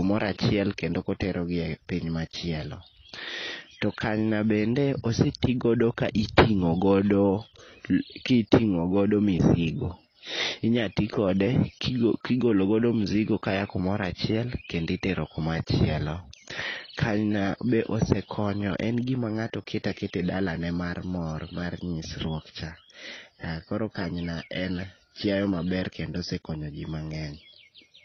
kumoro achiel kendo koterogi e piny machielo. To kanyina bende osetigodo ka iting'o godo mizigo. Inya ti kode kigolo godo mzigo kaya kumoro achiel kendo itero kumachielo. Kanyina be osekonyo ,en gima ng'ato keto aketa e dalane mar mor, mor nyisruok cha. Koro kanyina en chiao maber kendo osekonyo ji mang'eny.